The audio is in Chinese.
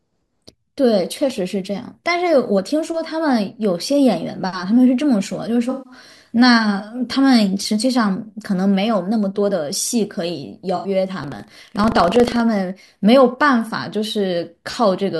对，确实是这样。但是我听说他们有些演员吧，他们是这么说，就是说，那他们实际上可能没有那么多的戏可以邀约他们，然后导致他们没有办法，就是靠这